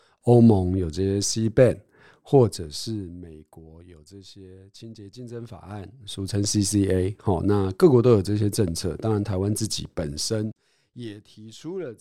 欧盟有这些 C ban，或者是美国有这些清洁竞争法案，俗称 CCA，哈。那各国都有这些政策，当然台湾自己本身。也提出了